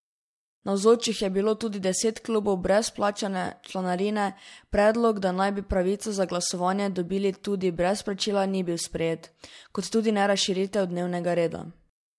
Navzočih je bilo tudi deset klubov brez plačane članarine, predlog, da naj bi pravico za glasovanje dobili tudi brez plačila ni bil sprejet, kot tudi ne razširitev dnevnega reda.